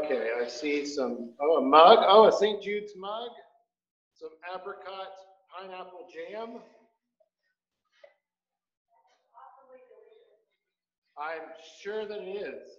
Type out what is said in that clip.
I see some, oh, a mug. Oh, a St. Jude's mug. Some apricot pineapple jam. I'm sure that it is.